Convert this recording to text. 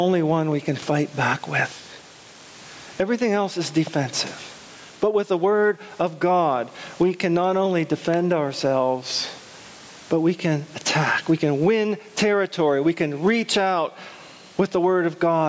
only one we can fight back with. Everything else is defensive. But with the Word of God, we can not only defend ourselves, but we can attack. We can win territory. We can reach out with the Word of God